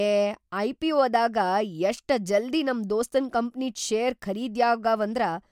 ಯೇ ಐ.ಪಿ.ಒ.ದಾಗ ಯಷ್ಟ ಜಲ್ದೀ ನಂ ದೋಸ್ತನ್‌ ಕಂಪ್ನಿದ್‌ ಶೇರ್‌ ಖರೀದ್ಯಾಗ್ಯಾವಂದ್ರ